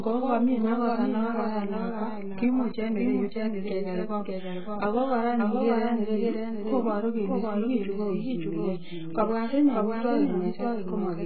ko ng'ogomi makosa nekaayai lakwa, kimuch en ereyutet kegerkong'. Ako kora niker en ireyu koporu kele sikik chu kokilikee. Kobwa osinye omitwogik meset